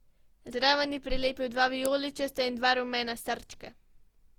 Zraven je prilepil dva vijoličasta in dva rumena srčka.